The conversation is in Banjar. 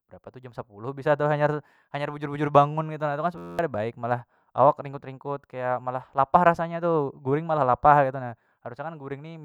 jam berapa tu jam sapuluh bisa tu hanyar- hanyar bujur- bujur bangun ketu na tu kan sebujurnya kada baik malah awak ringkut- ringkut kaya malah lapah rasanya tu guring malah lapah ketu na, harusnya kan guring ni